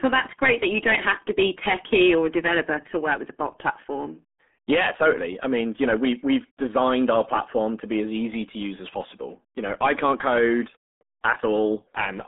So that's great that you don't have to be techie or a developer to work with the bot platform. Yeah, totally. I mean, you know, we we've designed our platform to be as easy to use as possible. You know, I can't code, at all and